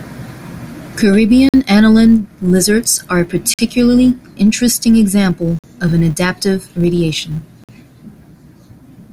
Caribbean anoline lizards are a particularly interesting example of an adaptive radiation.